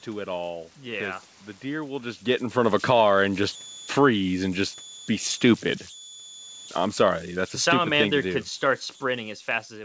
two at all. Yeah, the deer will just get in front of a car and just freeze and just be stupid. I'm sorry. That's a salamander could start sprinting as fast as it